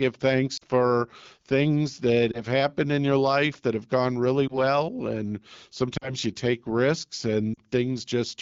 give thanks for things that happened in your life that have gone really well. And sometimes you take risks and things just